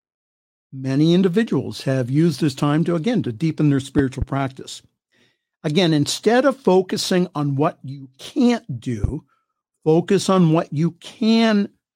Many individuals have used this time to, again, to deepen their spiritual practice. Again, instead of focusing on what you can't do, focus on what you can